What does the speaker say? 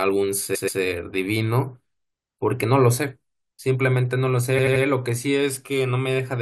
algún ser divino, porque no lo sé, simplemente no lo sé. Lo que sí es que no me deja de